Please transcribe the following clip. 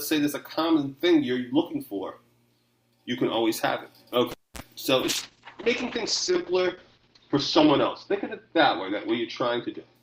say there's a common thing you're looking for, you can always have it. Okay? So it's making things simpler for someone else. Think of it that way, that way you're trying to do.